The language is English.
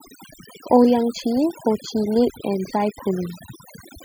Owyang Chi Ho Chee Lick and Zai Kuning